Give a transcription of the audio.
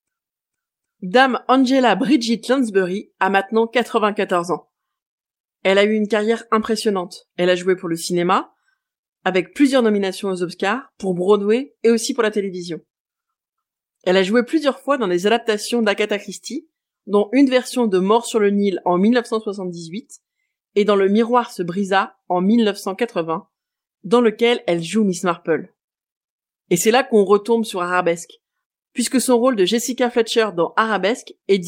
Dame Angela Bridget Lansbury a maintenant 94 ans. Elle a eu une carrière impressionnante. Elle a joué pour le cinéma, avec plusieurs nominations aux Oscars, pour Broadway et aussi pour la télévision. Elle a joué plusieurs fois dans des adaptations d'Agatha Christie, dont une version de Mort sur le Nil en 1978 et dans Le miroir se brisa en 1980, dans lequel elle joue Miss Marple. Et c'est là qu'on retombe sur Arabesque, puisque son rôle de Jessica Fletcher dans Arabesque est